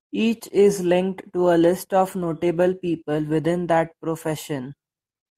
Each is linked to a list of notable people within that profession.